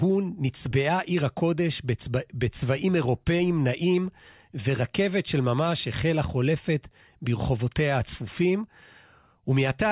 ההון נצבעה עיר הקודש בצבע, בצבעים אירופאיים נעים, ורכבת של ממש החלה חולפת ברחובותיה הצפופים. ומעתה